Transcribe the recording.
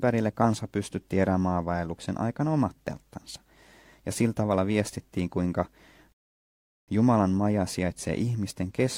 ympärille kansa pystytti erämaavaelluksen aikana omat telttansa. Ja sillä tavalla viestittiin, kuinka Jumalan maja sijaitsee ihmisten